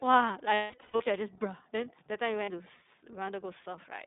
!wah! like just the whole trip I just bre then that time we went to s~ we want to go surf right